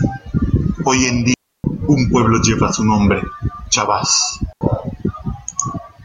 Hoy en día un pueblo lleva su nombre, Chabás.